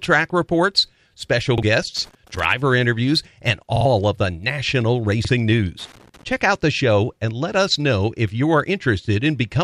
track reports, special guests, driver interviews, and all of the national racing news. Check out the show and let us know if you are interested in becoming